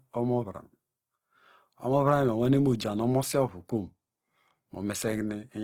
omovram ovu kom omesehi ine